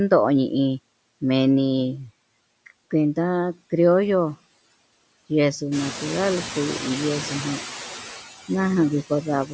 keñoxi iin meni cuenta griollo kexuu natural yexuu ján, najan diko ndavo'o